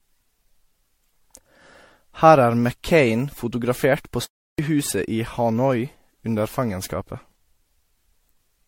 Her er McCain fotografert på sykehuset i Hanoi under fangenskapet.